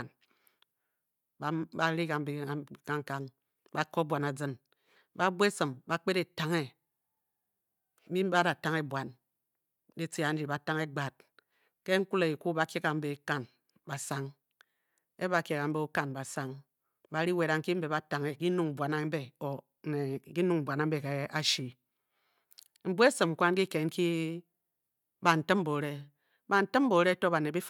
ba-I, ba-n gambi kangkang ba ko buau azin, ba bua esin bakped etanghe, mbi mbe ba da tanghe buan ditie andi, ba tanghe gbad, ke-nki le-ko kwu ba kye kambe oken, ba ri we da nki buan ambe or nè ki nyung buan ambe ke ashi mbua esin kwan ke kiked nki ban tim boore, bantim bo-ore to baned bi